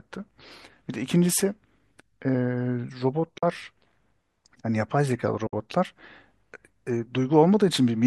Bir de ikincisi e, robotlar, yani yapay zekalı robotlar e, duygu olmadığı için bir